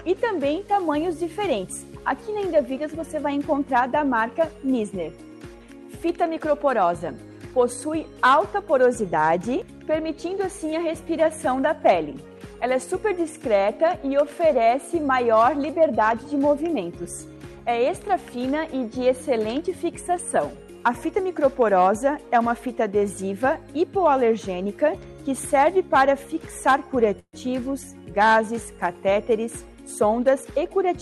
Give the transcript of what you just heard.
e também tamanhos diferentes. Aqui na Indavigas você vai encontrar da marca Nisner. Fita microporosa. Possui alta porosidade, permitindo assim a respiração da pele. Ela é super discreta e oferece maior liberdade de movimentos. É extra fina e de excelente fixação. A fita microporosa é uma fita adesiva hipoalergênica que serve para fixar curativos, gases, catéteres, sondas e curativos